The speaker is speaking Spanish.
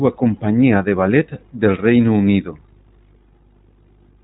compañía de ballet del Reino Unido.